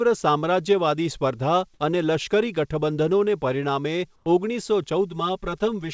સામ્રાજ્યવાદી સ્પર્ધા અને લશ્કરી ગઠબંધનોને પરિણામે ઓગણીસો ચૌદમાં પ્રથમ વિશ્વયુદ્ધ